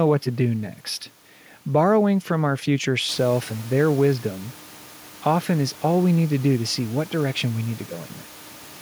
know what to do next. Borrowing from our future self and their wisdom often is all we need to do to see what direction we need to go in next.